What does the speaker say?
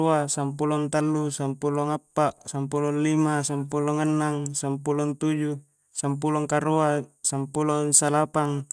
rua, sampulo tallu, sampulo appa, sampulo lima, sampulo annang, sampulo tuju, sampulo karua, sampulo salapang,